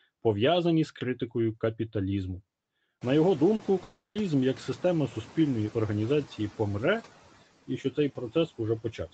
пов'язані з критикою капіталізму. На його думку, капіталізм як система суспільної організації помре і що цей процес уже почався.